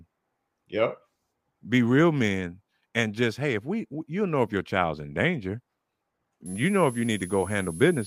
Yep. Be real men and just hey, if we you'll know if your child's in danger. You know if you need to go handle business,